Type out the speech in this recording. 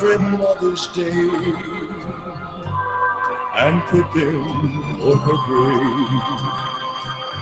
every Mother's Day and put them on her grave.